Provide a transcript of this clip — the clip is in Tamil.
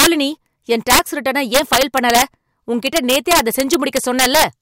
ஷாலினி, என் டாக்ஸ் ரிட்டர்னை ஏன் ஃபைல் பண்ணல? உன்கிட்ட நேத்தே அதை செஞ்சு முடிக்க சொன்னேன்ல.